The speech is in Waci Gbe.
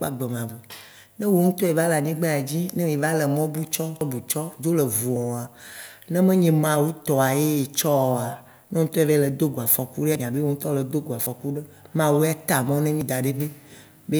agbe mavɔ. Ne wo ŋtɔ e va le anyigba ya dzi ye mí va le mɔ̃ bu tsɔ, bu tsɔ dzo le vɔa, ne me nyi mawu tɔa ye etsɔa ne eŋtɔ e va le dogo afɔku ɖe ya be eva le dogo le afɔkuɖe, mawu ya ta mɔ̃ na mí daɖe be